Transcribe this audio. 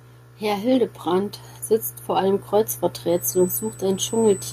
Herr Hildebrand sitzt vor einem Kreuzworträtsel und sucht ein Dschungeltier